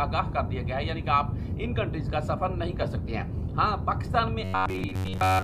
आगाह कर दिया गया है यानी कि आप इन कंट्रीज का सफ़र नहीं कर सकते हैं हाँ पाकिस्तान में अभी भी पाकिस्तान